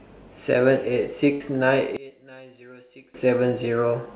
seven eight six nine eight nine Zero six seven Zero